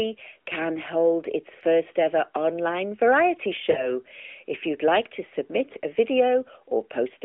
can hold its first ever online variety show. If you'd like to submit a video or post